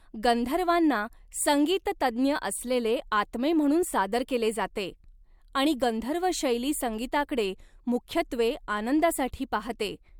गंधर्वांना संगीत तज्ज्ञ असलेले आत्मे म्हणून सादर केले जाते, आणि गंधर्व शैली संगीताकडे मुख्यत्वे आनंदासाठी पाहते,